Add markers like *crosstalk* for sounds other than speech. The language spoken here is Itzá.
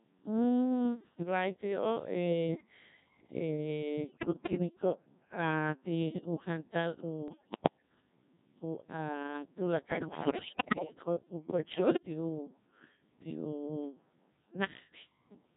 *hesitation* La'ayti'oo' *hesitation* kukinikoo' a' ti ujantal u- u a' tulakal b'a'ax ti k'o' uk'ochol ti u ti unaj.